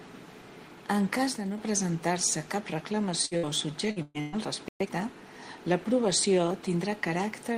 En cas de no presentar-se cap reclamació o suggeriment al respecte, l'aprovació tindrà caràcter